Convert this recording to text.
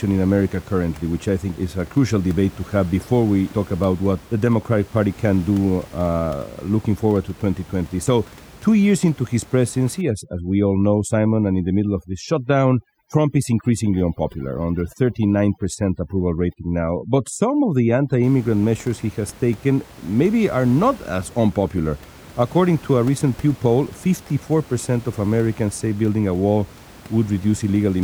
in America currently, which I think is a crucial debate to have before we talk about what the Democratic Party can do uh, looking forward to 2020. So, two years into his presidency, as, as we all know, Simon, and in the middle of this shutdown, Trump is increasingly unpopular, under 39% approval rating now. But some of the anti immigrant measures he has taken maybe are not as unpopular. According to a recent Pew poll, 54% of Americans say building a wall would reduce illegal